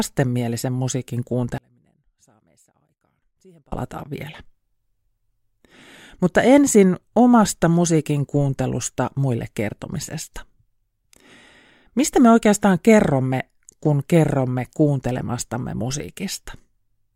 vastenmielisen musiikin kuunteleminen saa meissä aikaan. Siihen palataan vielä. Mutta ensin omasta musiikin kuuntelusta muille kertomisesta. Mistä me oikeastaan kerromme, kun kerromme kuuntelemastamme musiikista?